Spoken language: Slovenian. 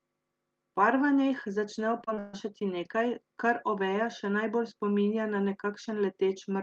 Parvaneh začne oponašati nekaj, kar Oveja še najbolj spominja na nekakšen leteč